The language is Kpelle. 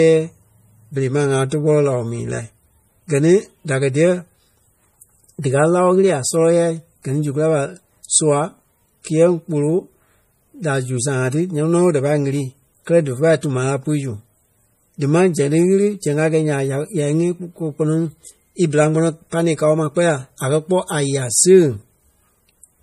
tɛɛ berei ma ŋa tou kpɔ́lɔ láo mii lai. Gɛ ni da kɛ́ diyɛ díkaa láo ɣili a sɔlɔ yaâi gɛ ni zu kulâi ɓa, sua kiyɛŋ kpolo da zu sãa ti ńyãa nɔ ɓé da pâi ɣili. Kɛlɛ dífe pâi tuma laa pui zu. Di máŋ zɛŋ ti ɣili, zɛŋ a gɛi nya ɓa ya- ya íŋɛi gbu ku kpɔnɔ ŋí íbîlaŋ kpɔnɔ pane kao ma kpɛɛ la a kɛ kpɔ́ a yá sẽŋ.